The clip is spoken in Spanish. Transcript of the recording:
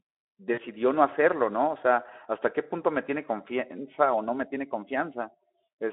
decidió no hacerlo, ¿no? O sea, hasta qué punto me tiene confianza o no me tiene confianza.